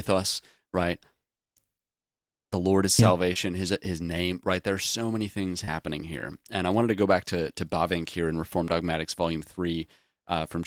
us, right? The Lord is yeah. salvation, his his name, right? There are so many things happening here. And I wanted to go back to, to Bavinck here in Reformed Dogmatics, Volume 3, uh, from